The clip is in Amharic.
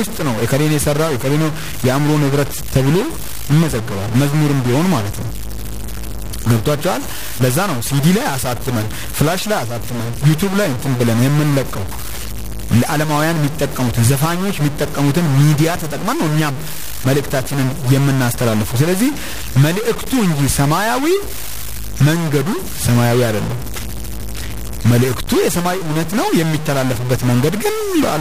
ውስጥ ነው። የከሌን የሰራው የከሌ ነው የአእምሮ ንብረት ተብሎ ይመዘገባል። መዝሙርም ቢሆን ማለት ነው። ገብቷቸዋል። ለዛ ነው ሲዲ ላይ አሳትመን፣ ፍላሽ ላይ አሳትመን፣ ዩቱብ ላይ እንትን ብለን የምንለቀው። ለዓለማውያን የሚጠቀሙትን ዘፋኞች የሚጠቀሙትን ሚዲያ ተጠቅመን ነው እኛም መልእክታችንን የምናስተላልፉ። ስለዚህ መልእክቱ እንጂ ሰማያዊ መንገዱ ሰማያዊ አይደለም። መልእክቱ የሰማይ እውነት ነው። የሚተላለፍበት መንገድ ግን በዓለም